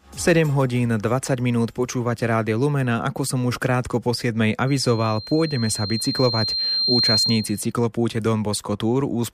7 hodín 20 minút počúvate Rádio Lumena, ako som už krátko po 7 avizoval, pôjdeme sa bicyklovať. Účastníci cyklopúte Don Bosco Tour